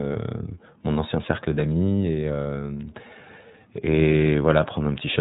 euh, mon ancien cercle d'amis et, et voilà, prendre un petit shot